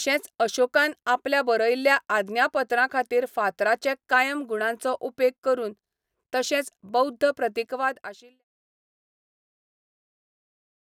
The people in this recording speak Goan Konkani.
तशेंच अशोकान आपल्या बरयल्ल्या आज्ञापत्रांखातीर फातराचे कायम गुणांचो उपेग करून, तशेंच बौध्द प्रतीकवाद आशिल्ल्या ताच्या खांब्यांचो उपेग करून